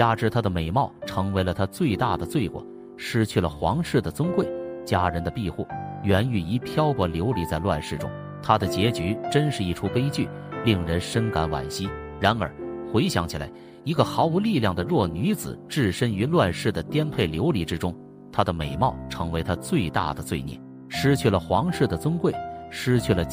加之她的美貌成为了她最大的罪过，失去了皇室的尊贵、家人的庇护，袁玉仪漂泊流离在乱世中。她的结局真是一出悲剧，令人深感惋惜。然而，回想起来，一个毫无力量的弱女子，置身于乱世的颠沛流离之中，她的美貌成为她最大的罪孽，失去了皇室的尊贵，失去了